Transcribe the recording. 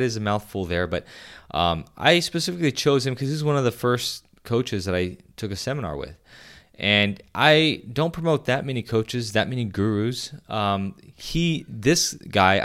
is a mouthful there, but um, I specifically chose him because he's one of the first coaches that I took a seminar with. And I don't promote that many coaches, that many gurus. Um, he, this guy,